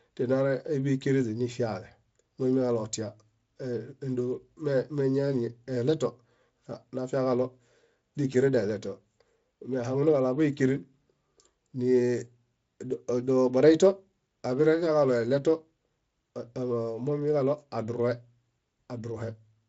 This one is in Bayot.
tenaworeḃe ékerenze nifiale muimiġalotia éndon meñani eɭeto, nafiaġalo dékeren daeɭeto meahaŋunuġaɭo aḃaekeren dobareinto, amirefiaġaɭo eɭeto momiġaɭo adurue, aduruhe